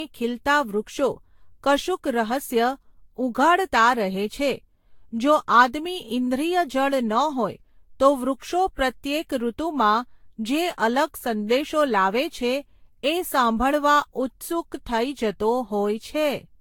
ખીલતાં વૃક્ષો, કશુંક રહસ્ય ઊઘાડતાં રહે છે, જો આદમી ઈન્દ્રિયજડ ન હોય, તો વૃક્ષો પ્રત્યેક ઋતુમાં, જે અલગ સંદેશો લાવે છે એ સાંભળવા ઉત્સુક થઈ જતો હોય છે.